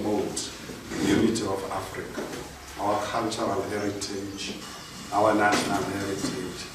promote unity of africa our cultural heritage our national heritage